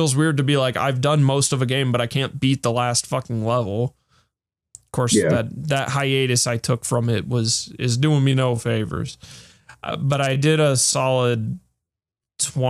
feels weird to be like I've done most of a game, but I can't beat the last fucking level. Of course, yeah. that that hiatus I took from it was is doing me no favors. Uh, but I did a solid